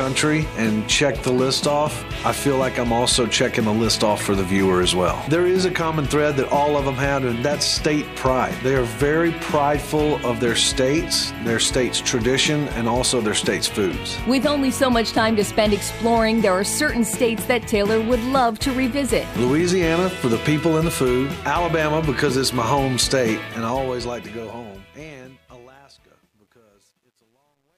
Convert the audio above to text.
country and check the list off, I feel like I'm also checking the list off for the viewer as well. There is a common thread that all of them had, and that's state pride. They are very prideful of their states, their state's tradition, and also their state's foods. With only so much time to spend exploring, there are certain states that Taylor would love to revisit. Louisiana for the people and the food, Alabama because it's my home state and I always like to go home, and Alaska because it's a long